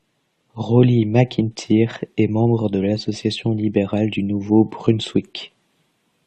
Roly MacIntyre est membre de l'Association libérale du Nouveau-Brunswick.